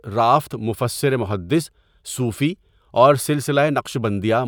احمدرأفت مفسر محدث صوفی اور سلسلہ نقشبندیہ